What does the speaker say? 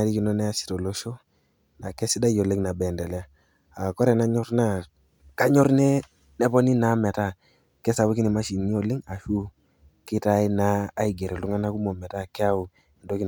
kenarikino teneasi tolosho kesidai oleng teneendelea, kore enanyor naa, kanyor naa teneponi metaa kesapukin imashinini metaa keitai naa aiger iltung'ana metaa keyau entoki